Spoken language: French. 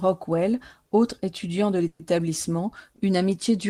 Rockwell, autre étudiant de l'établissement, une amitié